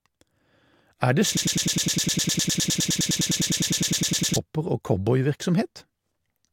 Er det slik rotekopper og cowboy-virksomhet?